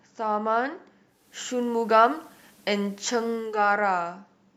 Tharman Shunmugam and Chengara